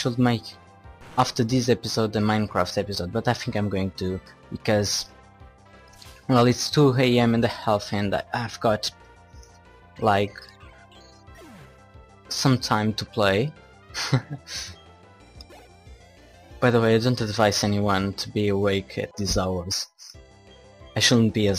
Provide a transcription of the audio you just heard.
should make after this episode a Minecraft episode but I think I'm going to because well, it's 2 a.m. in the health and I've got like some time to play. By the way, I don't advise anyone to be awake at these hours. I shouldn't be as